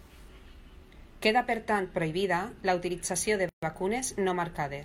Queda, per tant, prohibida la utilització de vacunes no marcades.